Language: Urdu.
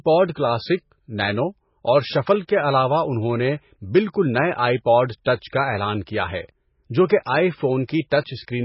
پوڈ کلاسک، نینو اور شفل کے علاوہ انہوں نے بالکل نئے آئی پوڈ ٹچ کا اعلان کیا ہے، جو کہ آئی فون کی ٹچ اسکرین